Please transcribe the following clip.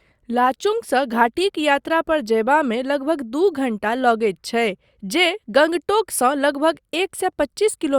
लाचुङ्गसँ घाटीक यात्रा पर जयबामे लगभग दू घण्टा लगैत छै जे गङ्गटोकसँ लगभग एक सए पच्चीस